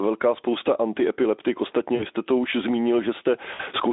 velká spousta antiepileptik. Ostatně jste to už zmínil, že jste zkoušel